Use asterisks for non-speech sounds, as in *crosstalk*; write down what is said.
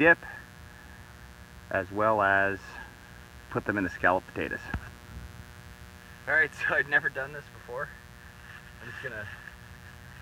dip as well as put them in the scallop potatoes. All right, *laughs* so I've never done this before. I'm just gonna,